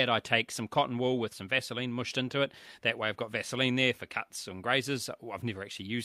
that, I take some cotton wool with some Vaseline mushed into it. That way, I've got Vaseline there for cuts and grazes. Well, I've never actually used